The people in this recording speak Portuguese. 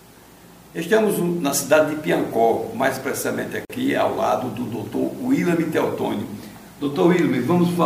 Estamos na cidade de Piancó, mais precisamente aqui ao lado do doutor William Teotônio. Doutor William, vamos falar